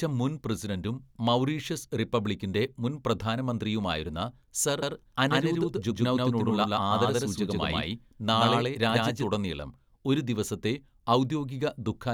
മുൻ പ്രസിഡന്റും മൗറീഷ്യസ് റിപ്പബ്ലിക്കിന്റെ മുൻ പ്രധാനമന്ത്രിയുമായിരുന്ന സർ അനെരൂദ് ജുഗ്നൗത്തിനോടുള്ള ആദരസൂചകമായി, നാളെ രാജ്യത്തുടനീളം ഒരു ദിവസത്തെ ഔദ്യോഗിക